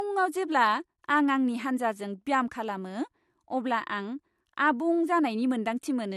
फुंआव जेब्ला आं आंनि हान्जाजों ब्याम खालामो, अब्ला आं आबुं जानायनि मोन्दांथि मोनो।